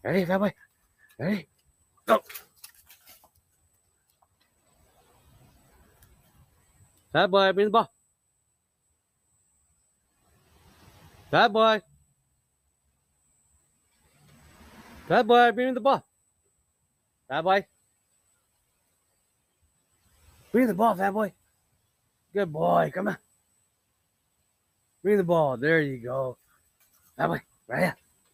Ready, fat boy? Ready? Go! Bad boy, bring the ball. Bad boy. Bad boy, bring the ball. Bad boy. Bring the ball, fat boy. Good boy, come on. Bring the ball, there you go. Bad boy, right here.